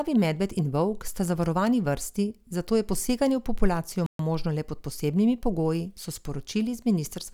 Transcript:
medved in volk sta zavarovani vrsti, zato je poseganje v populacijo možno le pod posebnimi pogoji, so sporočili z ministrstva